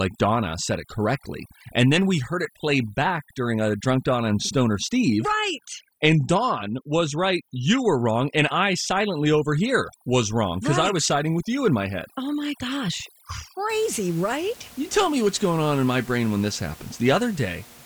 like Donna said it correctly." And then we heard it play back during a drunk Dawn and Stoner Steve. Right. And Dawn was right. You were wrong, and I silently over here was wrong because right. I was siding with you in my head. Oh gosh, crazy, right? You tell me what's going on in my brain when this happens. The other day,